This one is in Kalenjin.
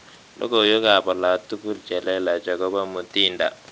Logoiwek alatugul chelelach akobo Mutinda